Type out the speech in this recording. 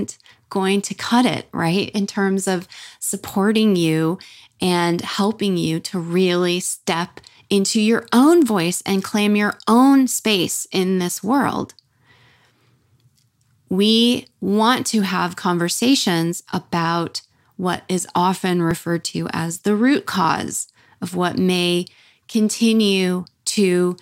going to cut it, right? In terms of supporting you and helping you to really step into your own voice and claim your own space in this world. We want to have conversations about what is often referred to as the root cause of what may continue to